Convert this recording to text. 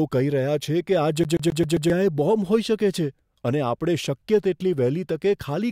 કહી રહ્યા છે કે આ જગ્યાએ બોમ્બ હોઈ શકે છે અને આપણે શક્ય તેટલી વહેલી તકે ખાલી